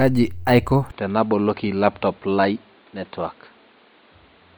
Kaji aiko tenaboloki laptop lai network